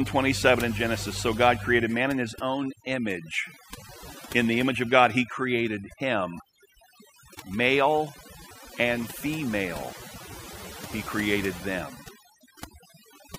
127 in Genesis. So God created man in his own image. In the image of God, he created him. Male and female, he created them.